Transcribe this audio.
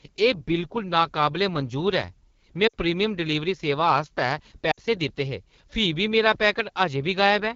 एह् बिलकुल नाकाबले मंजूर ऐ! में प्रीमियम डलीवरी सेवा आस्तै पैसे दित्ते हे, फ्ही बी मेरा पैकट अजें बी गायब ऐ!